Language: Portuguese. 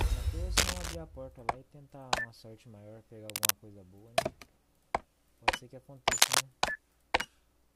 se não abrir a porta lá e tentar uma sorte maior, pegar alguma coisa boa, né? Pode ser que aconteça, né?